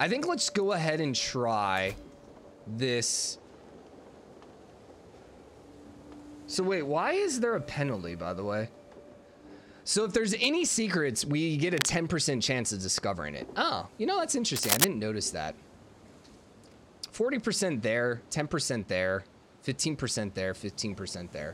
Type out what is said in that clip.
I think let's go ahead and try this. So wait, why is there a penalty, by the way? So if there's any secrets, we get a 10% chance of discovering it. Oh, you know, that's interesting. I didn't notice that. 40% there, 10% there. 15% there, 15% there.